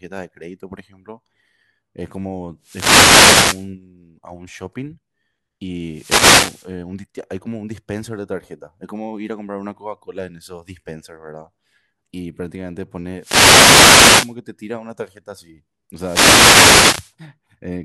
de crédito, por ejemplo, es como, es como ir a un, a un shopping y es como, eh, un, dis- hay como un dispenser de tarjeta. Es como ir a comprar una Coca-Cola en esos dispensers, ¿verdad? y prácticamente pone, te registras ahí como que te tira una tarjeta así. O sea, así de fácil es eh,